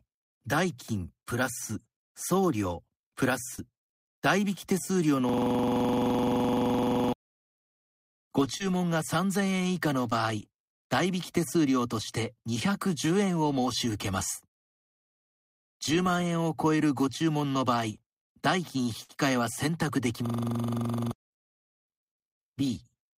代金プラス送料プラス代引き手数料のご注文が3000円以下の場合、代引き手数料として210円を申し受けます。10万円を超えるご注文の場合、代金引き換えは選択できまB